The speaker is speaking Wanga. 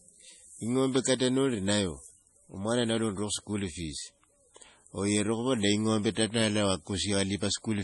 Ing'ombe kata noli nayo, omwana nalondirwa khu school fees oyera khuvolola tata welewa wakusya walipa school